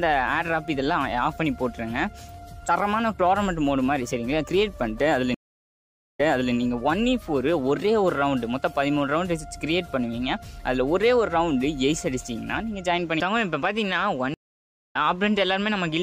அந்த add app இதெல்லாம் off பண்ணி போட்டுருங்க தரமான டோர்னமெண்ட் மோடு மாதிரி சரிங்களா க்ரியேட் பண்ணிட்டு அதில் நீங்கள் ஒன் இ e ஃபோர் ஒரே ஒரு ரவுண்டு மொத்தம் பதிமூணு ரவுண்டு க்ரியேட் பண்ணுவீங்க அதில் ஒரே ஒரு ரவுண்டு எய்ஸ் அடிச்சிங்கன்னா நீங்கள் ஜாயின் பண்ணி தமிழ் இப்போ பார்த்தீங்கன்னா ஒன் அப்படின்ட்டு எல்லாருமே நம்ம